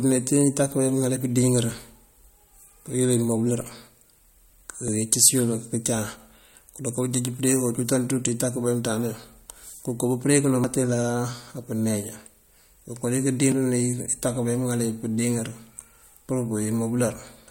këëmetir intákëba iyi mëëŋali pëëndíŋëra aye ndoŋ immobëlër, këëyeecës yul këncaŋ. duka káanjeej pëëndíŋ këëmpinţan ţí intákëba imëënţandáneyun. Këënkob pëëndíŋ dí umárëtel apëëneej, uler uwí këëndiŋ intákëbá yi mëëŋaliyi pëëndiŋëra fok këënţú immobëlër